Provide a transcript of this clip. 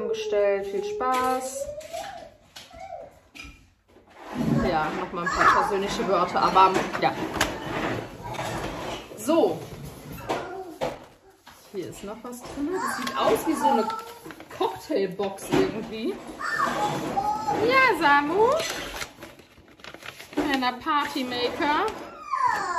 zusammengestellt. Viel Spaß! Ja, nochmal ein paar persönliche Wörter, aber ja. So, hier ist noch was drin. Das sieht aus wie so eine Cocktailbox irgendwie. Ja, Samu. Kleiner Partymaker.